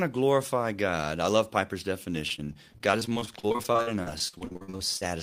to glorify God, I love Piper's definition. God is most glorified in us when we're most satisfied